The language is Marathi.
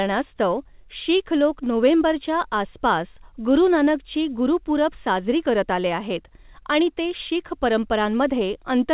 कारणास्तव शीख लोक नोव्हेंबरच्या आसपास गुरु नानकची गुरुपूरब साजरी करत आले आहेत आणि ते शीख परंपरांमध्ये